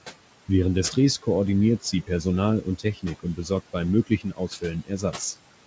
Während des Drehs koordiniert sie Personal und Technik und besorgt bei möglichen Ausfällen Ersatz.